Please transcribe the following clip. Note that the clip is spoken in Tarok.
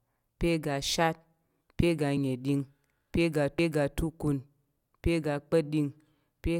ape aga ashat, ape aga neɗing, ape aga atukun, ape aga kpa̱ɗing, ape